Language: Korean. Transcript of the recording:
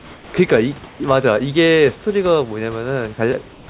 그러니까 이 이- 맞아. 이게 스토리가 뭐냐면은 간략-